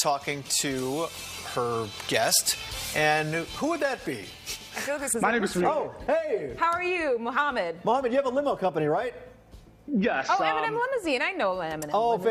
talking to her guest. And who would that be? I feel this is My name is Oh, hey. How are you, Muhammad? Muhammad, you have a limo company, right? Yes. Oh, um, M&M Limousine. I know M&M Oh, Limousine.